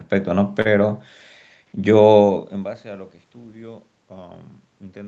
respecto, ¿no? Pero... Yo, en base a lo que estudio, am, intento